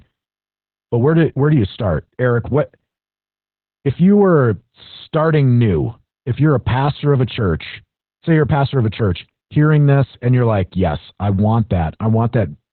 But where do where do you start? Eric, what if you were starting new, if you're a pastor of a church, say you're a pastor of a church, hearing this and you're like, "Yes, I want that. I want that